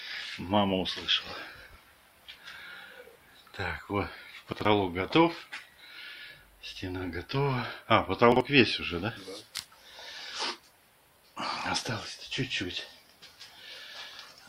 Мама услышала. Так, вот, потолок готов. Стена готова. А, потолок весь уже, да? да. Осталось чуть-чуть.